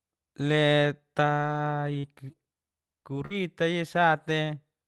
Le kurita iasate.